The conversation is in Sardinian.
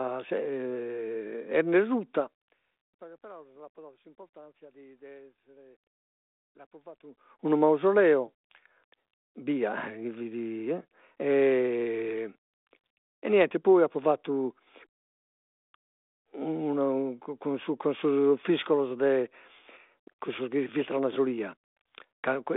e nd'est rutta, in pagas paraulas apo dadu s'importanzia de de essere, l'apo fattu unu mausoleo bia chi fit e, e niente, poi apo fattu cun cun sos fiscos de cussos chi filtran s'olia, ca